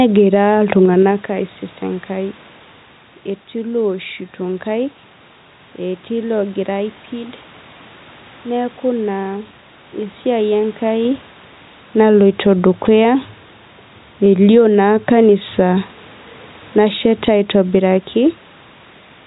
negira aserem enkai etii looshito nkaek etii logira aipid neaku esiai enkai naloto dukuya elio na kanisa nasheta aitobiraki